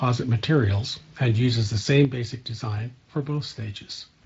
materials and uses the same basic design for both stages.